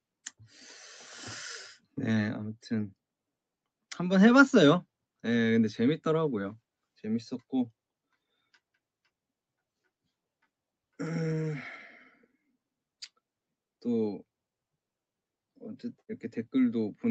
네 아무튼 한번 해봤어요. 네 근데 재밌더라고요. 재밌었고 또 어쨌든 이렇게 댓글도